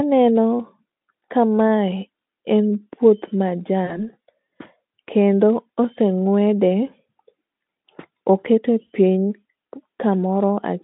aneno ka mae en puoth majan kendo oseng'wede okete piny kamoro